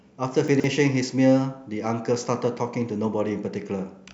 after finishing his meal the uncle started talking to nobody in particular